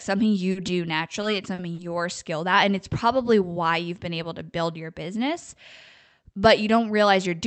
something you do naturally, it's something you're skilled at, and it's probably why you've been able to build your business but you don't realize you're